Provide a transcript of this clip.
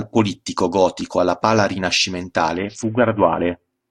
polittico gotico alla pala rinascimentale fu graduale.